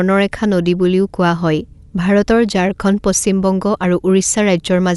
স্বৰ্ণৰেখা নদী বুলিও কোৱা হয় ভাৰতৰ ঝাৰখণ্ড পশ্চিম বংগ আৰু উৰিষ্যা ৰাজ্যৰ